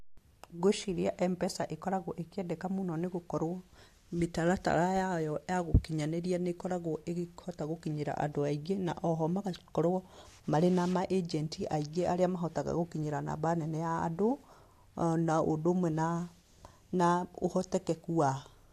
Ngwĩciria M-PESA ĩkoragwo ĩkĩendeka mũno nĩ gũkorwo mĩtaratara yayo ya gũkinyinĩria nĩ ĩkoragwo ĩgĩhota gũkinyĩra andũ aingĩ, na o ho magakorwo marĩ na maanjenti aingĩ aria mahotaga gũkinyĩra namba nene ya andũ, na ũndũ ũmwe na ũhotekeku wa